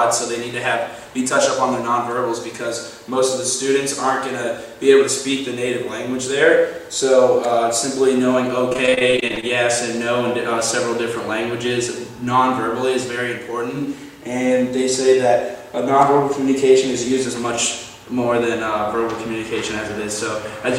so they need to have be touched up on their nonverbals because most of the students aren't going to be able to speak the native language there. So uh, simply knowing okay and yes and no in uh, several different languages nonverbally is very important. And they say that uh, nonverbal communication is used as much more than uh, verbal communication as it is. So as you